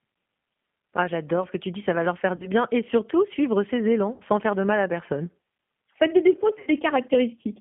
Ah, j'adore ce que tu dis, ça va leur faire bien et surtout suivre ses élans sans faire de mal à personne. En des défauts, c'est des caractéristiques.